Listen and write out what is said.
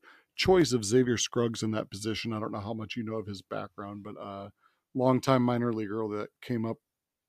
choice of Xavier Scruggs in that position. I don't know how much you know of his background, but uh, longtime minor leaguer that came up